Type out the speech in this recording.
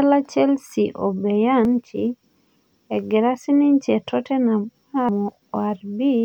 chelsea o Bayern Munich egira sininche totenam aatumo o RB